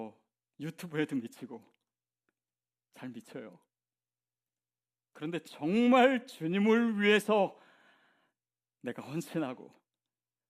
유튜브에도 미치고 잘 미쳐요. 그런데 정말 주님을 위해서 내가 헌신하고